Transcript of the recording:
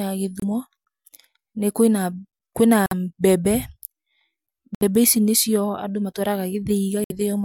ya gĩthumo, nĩ kwĩna kwĩna mbembe, mbembe ici nĩcio andũ matwaraga gĩthĩi igagĩthĩyo,